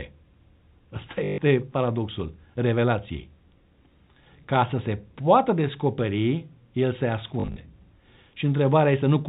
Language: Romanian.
Asta este paradoxul revelației. Ca să se poată descoperi, el se ascunde. Și întrebarea este nu